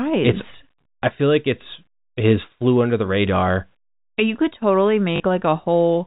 It's I feel like it's his flew under the radar. You could totally make like a whole